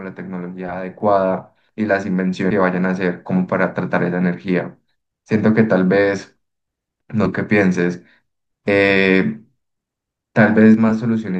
la tecnología adecuada y las invenciones que vayan a hacer como para tratar esa energía. Siento que tal vez no tú qué pienses. eh, tal vez más soluciones